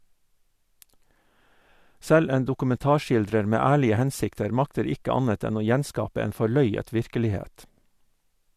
Selv en dokumentarskildrer med ærlige hensikter makter ikke annet enn å gjenskape en forløyet virkelighet.